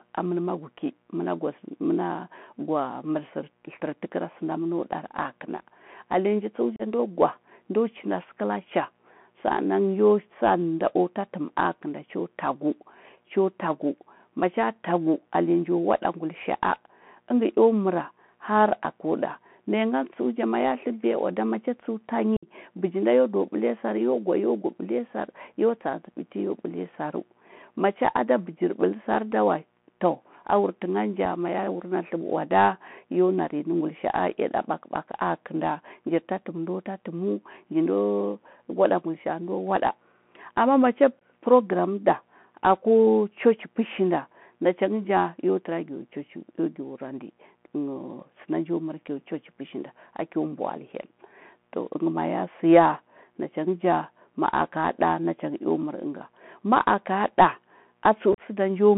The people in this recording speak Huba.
a mən ma gu ki, məna sə məna gwa mər sə tlər təkəra sənda məno ɗar akə na. Alenya nji tsəu ja ndo gwa, njo chindi sə kəla cha, sa anan yo sa ndə nda o ta təm akə nda cho tagu cho tagu. Macha tagu, alenya njo waɗa ngulisha a. Əngə eo məra, har akəu o ɗa. Naya ngan tsəu ja, ma ya tləɓəbiya oada, macha tsəutanyi bəji nda yo biya ɓəliyasar, yo biya yo biya ɓəliyasar, yo tsa anzə ɓiti yo ɓəliyasarəu. Macha a da bəjir ɓəlsar da wa, to, a wurti nganja. Ma ya wur na tləɓə oada, yo nar nyi nə ngulisha a, ea ɗa ɓakəɓakə akə nda, njir ta təm ndo ta təməu. nji ndo- waɗa ngulisha a ndo waɗa. Amma macha program da aku church pəshinda, nacha ngə ja, eo təra gyo church, eo gi wurandi ənghəu sənda njo məra kyo church pəshinda a kyo mbwa ala hyel. to əngə ma ya səya, nacha ngə ja, ma akə a ɗa nacha eo mər ənga. Ma akə a ɗa, a tsəu səda njo